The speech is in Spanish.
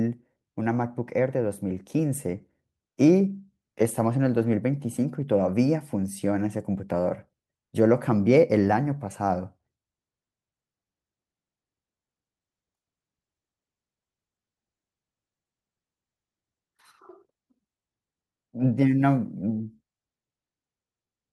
una MacBook Air de 2015 y estamos en el 2025 y todavía funciona ese computador. Yo lo cambié el año pasado. Tiene una- mm,